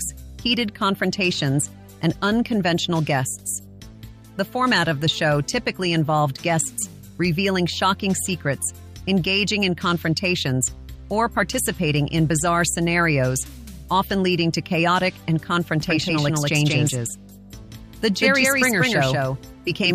heated confrontations, and unconventional guests. The format of the show typically involved guests revealing shocking secrets, engaging in confrontations, or participating in bizarre scenarios, often leading to chaotic and confrontational exchanges. The Jerry Springer Show became